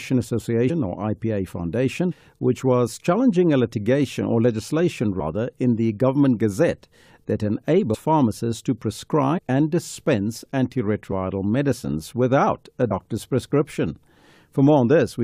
Association or IPA Foundation, which was challenging a litigation or legislation rather in the Government Gazette that enables pharmacists to prescribe and dispense antiretroviral medicines without a doctor's prescription. For more on this, we